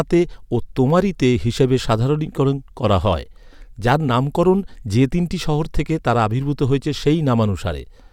নাহাতে ও তোমারিতে হিসেবে সাধারণীকরণ করা হয়, যার নামকরণ যে তিনটি শহর থেকে তারা আবির্ভূত হয়েছে, সেই নামানুসারে।